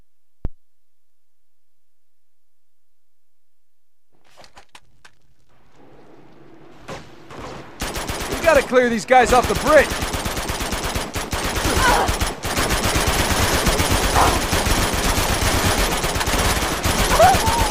clear these guys off the bridge.